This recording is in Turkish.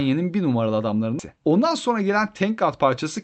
Kanye'nin bir numaralı adamlarından Ondan sonra gelen Thank God parçası